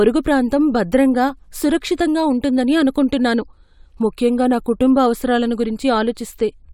పొరుగు ప్రాంతం భద్రంగా, సురక్షితంగా ఉంటుందని అనుకుంటున్నాను, ముఖ్యంగా నా కుటుంబ అవసరాలను గురించి ఆలోచిస్తే.